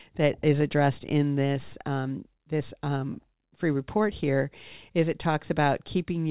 that is addressed in this um, this um, free report here is it talks about keeping